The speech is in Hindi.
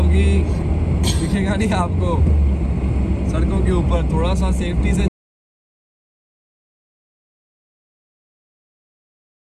दिखेगा नहीं आपको सड़कों के ऊपर थोड़ा सा सेफ्टी से